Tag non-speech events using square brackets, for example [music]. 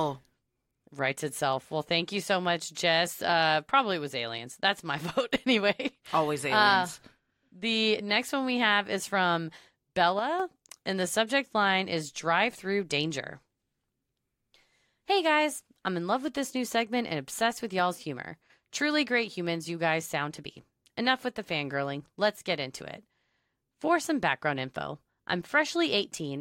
writes itself. Well, thank you so much, Jess. Uh, probably was aliens. That's my [laughs] vote anyway. Always uh, aliens. Uh, the next one we have is from Bella, and the subject line is drive through danger. Hey guys, I'm in love with this new segment and obsessed with y'all's humor. Truly great humans you guys sound to be. Enough with the fangirling. Let's get into it. For some background info, I'm freshly 18